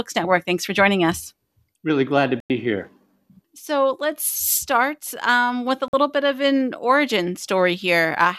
Books Network. Thanks for joining us. Really glad to be here. So let's start um, with a little bit of an origin story here. Uh,